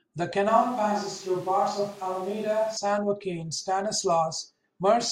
The canal passes through parts of Alameda, San Joaquin, Stanislaus, Merced,